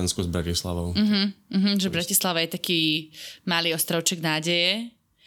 Slovensku s Bratislavou. Uh-huh, uh-huh, že Bratislava je taký malý ostrovček nádeje.